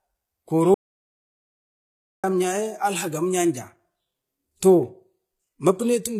koro tamyaye ajalha gamyanja toh mapunumdo